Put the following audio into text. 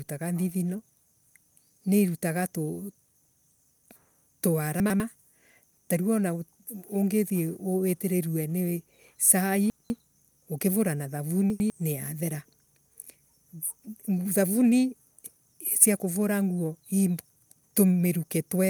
irutaga nthithino ni irutaga tu araina tariuana ungithie withiirirue ni cai. Ungivura na thavuni ni ya thera thavuni cia kuvura nguo ii tumiruke twega